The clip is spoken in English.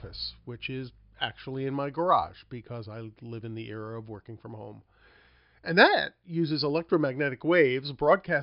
office, which is actually in my garage because I live in the era of working from home. And that uses electromagnetic waves broadcast